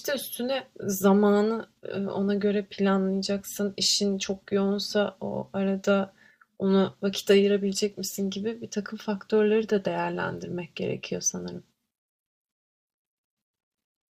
üstüne zamanı, eee, ona göre planlayacaksın. İşin çok yoğunsa o arada ona vakit ayırabilecek misin gibi bir takım faktörleri de değerlendirmek gerekiyor sanırım.